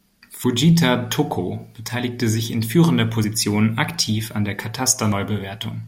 Fujita Tōko beteiligte sich in führender Position aktiv an der Kataster-Neubewertung.